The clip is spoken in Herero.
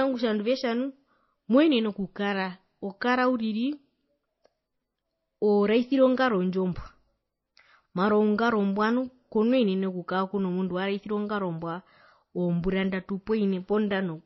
rokutja nu moenene okukara okara uriri oraisire ongarondjo ongaro mbwa mara ongaro mbwa nu koenene okukara kuno mundu waraisiro ngaro mbwa ozombura ndatu poo ine pondano